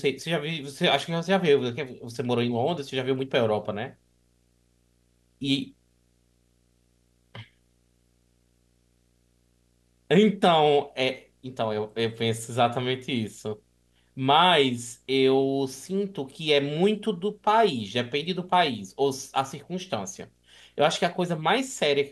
sei. Você já viu. Você, acho que você já viu. Você morou em Londres, você já viu muito pra Europa, né? E então, é, então eu, eu penso exatamente isso. Mas eu sinto que é muito do país, depende do país, ou s- a circunstância. Eu acho que a coisa mais séria que